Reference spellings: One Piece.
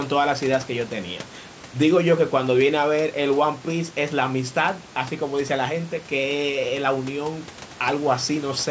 todas las ideas que yo tenía. Digo yo que cuando viene a ver el One Piece es la amistad, así como dice la gente, que es la unión, algo así, no sé.